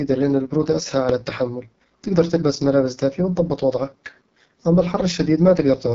لأن البرودة أسهل على التحمل، تقدر تلبس ملابس دافية وتضبط وضعك. أما الحر الشديد، ما تقدر تهرب